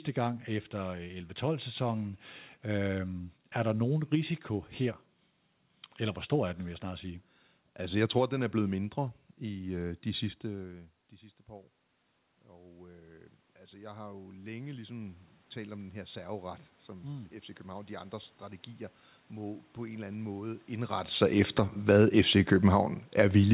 gang efter 11-12-sæsonen? Øh, er der nogen risiko her? Eller hvor stor er den, vil jeg snart sige? Altså, jeg tror, den er blevet mindre i øh, de, sidste, de sidste par år. Og øh, altså, jeg har jo længe ligesom talt om den her serveret, som mm. FC København og de andre strategier må på en eller anden måde indrette sig efter, hvad FC København er villige til